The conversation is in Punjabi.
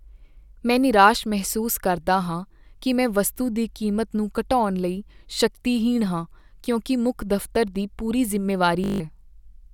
ਮੈਂ ਨਿਰਾਸ਼ ਮਹਿਸੂਸ ਕਰਦਾ ਹਾਂ ਕਿ੍ ਮੈਂ ਵਸਤੂ ਦੀ ਕੀਮਤ ਨੂੰ ਘਟਾਉਣ ਲਈ ਸ਼ਕਤੀਹੀਣ ਹਾਂ ਕਿਉਂਕਿ ਮੁੱਖ ਦਫ਼ਤਰ ਦੀ ਪੂਰੀ ਜ਼ਿੰਮੇਵਾਰੀ ਹੈ।